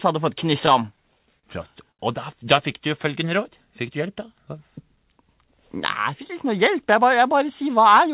hadde fått kniss om. Flott. Og da, da fikk du følgende råd. Fikk du hjelp, da? Nei, jeg fikk ikke noe hjelp. Jeg bare, jeg bare sier hva jeg